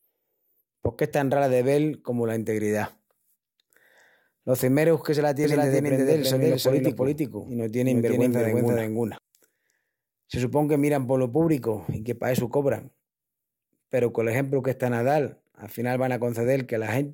Porque es tan rala de vel comu la integridá. Los címerus que se la tienin de deprendel sonin los políticus i no tienin vergüença denguna. Se supon que miran polo púbricu i que pa essu cobran, peru col exempru qu'están a dal a final van a concedel que la genti